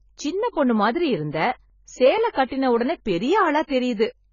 சின்ன பொண்ணு மாதிரி இருந்த, சேல கட்டின உடனே பெரிய ஆளாத் தெரியுது.